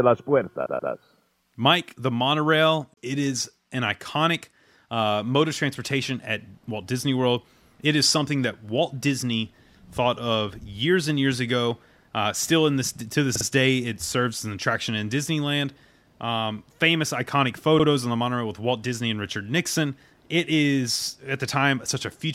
las puertas. Mike, the monorail, it is an iconic uh, mode of transportation at Walt Disney World. It is something that Walt Disney thought of years and years ago. Uh, still in this to this day, it serves as an attraction in Disneyland. Um, famous iconic photos on the monorail with Walt Disney and Richard Nixon. It is at the time such a